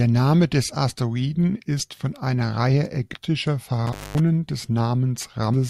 Der Name des Asteroiden ist von einer Reihe ägyptischer Pharaonen des Namens Ramses